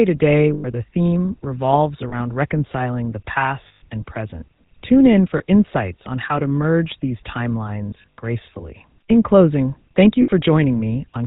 a day where the theme revolves around reconciling the past and present. Tune in for insights on how to merge these timelines gracefully. In closing, thank you for joining me on